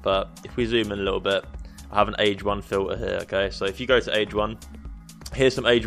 but if we zoom in a little bit, I have an age one filter here, okay? So if you go to age one, here's some age